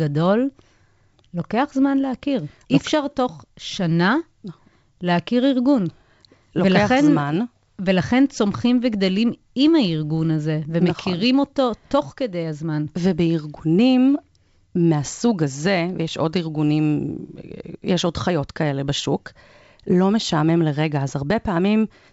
גדול, לוקח זמן להכיר. לוק... אי אפשר תוך שנה נכון. להכיר ארגון. לוקח ולכן, זמן. ולכן צומחים וגדלים עם הארגון הזה, ומכירים נכון. אותו תוך כדי הזמן. ובארגונים, מהסוג הזה, ויש עוד ארגונים, יש עוד חיות כאלה בשוק, לא משעמם לרגע. אז הרבה פעמים,